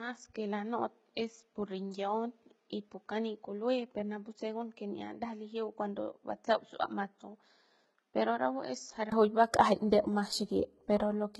mas ke lanu'ut es pu rinyiaut y pu kani kulue pe napu según que ni'ia ndajap lijiu cuando batsa'au su'ua matu pero rapu es jay rajuik bak'ajay ndeu mas xikit pero lo